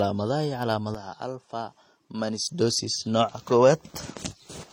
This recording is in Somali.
calaamadaha iyo calaamadaha Alpha mannosidosis nooca kowaad?